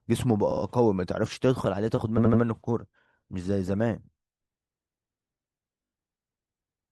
جسمه بقى قوي ما تعرفش تدخل عليه تاخد منه الكوره مش زي زمان